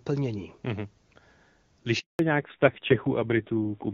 naplnění. Mm-hmm. Liší se nějak vztah Čechů a Britů k